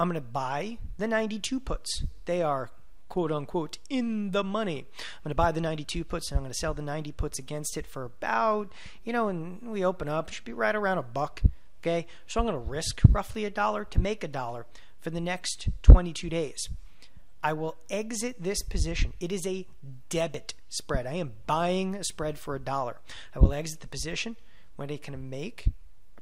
I'm going to buy the 92 puts. They are quote unquote in the money. I'm going to buy the 92 puts and I'm going to sell the 90 puts against it for about, you know, and we open up, it should be right around a buck. Okay. So I'm going to risk roughly a dollar to make a dollar for the next 22 days. I will exit this position. It is a debit spread. I am buying a spread for a dollar. I will exit the position when I can make